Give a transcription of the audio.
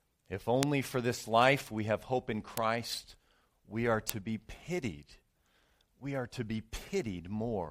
If only for this life we have hope in Christ, we are to be pitied. We are to be pitied more